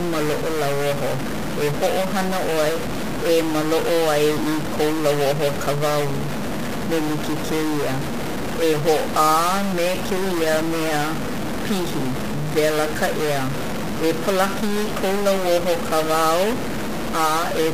malo'o lauoho. E ho'ohana 'oe e malo'o ai i kou lauoho kawaū me like kēia: E ho'ā me kēia mea pihi; wela ka 'ea E palaki i kou lauoho kawaū a e